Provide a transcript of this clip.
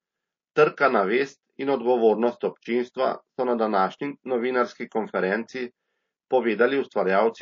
Trka na vest in odgovornost občinstva, so na današnji novinarski konferenci povedali ustvarjalci